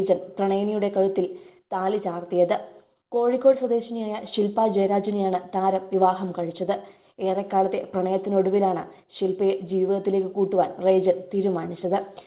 റേജൻ പ്രണയിനിയുടെ കഴുത്തിൽ താലി ചാർത്തിയത് കോഴിക്കോട് സ്വദേശിനിയായ ശില്പ ജയരാജിനെയാണ് താരം വിവാഹം കഴിച്ചത് ഏറെക്കാലത്തെ പ്രണയത്തിനൊടുവിലാണ് ശില്പയെ ജീവിതത്തിലേക്ക് കൂട്ടുവാൻ റേജൻ തീരുമാനിച്ചത്